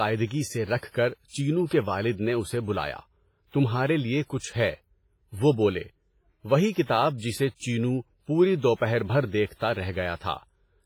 باقاعدگی سے رکھ کر چینو کے والد نے اسے بلایا، تمہارے لئے کچھ ہے۔ وہ بولے، وہی کتاب جسے چینو پوری دوپہر بھر دیکھتا رہ گیا تھا۔